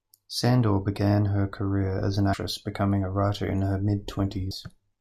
Sandor began her career as an actress, becoming a writer in her mid-twenties.